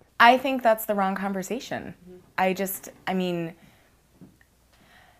I think that's the wrong conversation. Mm -hmm. I just, I mean,